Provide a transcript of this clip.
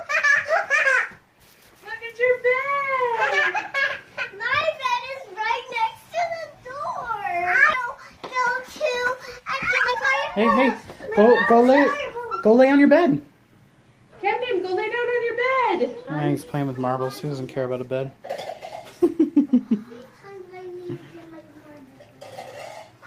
at your bed. My bed is right next to the door. I want to go to a my Hey, hey. go go lay go lay on your bed. Camden, go lay down on your bed. Right, he's playing with marbles. He doesn't care about a bed.